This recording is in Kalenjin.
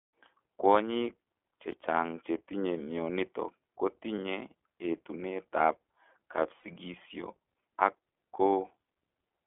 Kwonyiik chechang chetinye mionitok kotinyee etuneet ap kapsigisio ak koo